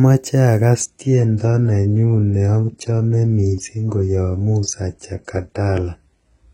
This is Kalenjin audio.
amoje agas tiendo nenyun neochome missing koyop musa jakadala